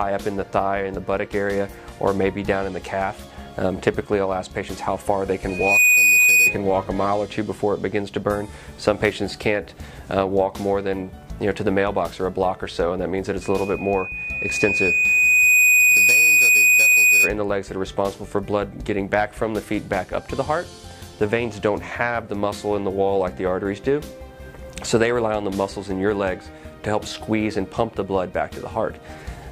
up in the thigh in the buttock area or maybe down in the calf. Um, typically I'll ask patients how far they can walk. Some will say they can walk a mile or two before it begins to burn. Some patients can't uh, walk more than you know, to the mailbox or a block or so, and that means that it's a little bit more extensive. The veins are the vessels that are in the legs that are responsible for blood getting back from the feet back up to the heart. The veins don't have the muscle in the wall like the arteries do, so they rely on the muscles in your legs to help squeeze and pump the blood back to the heart.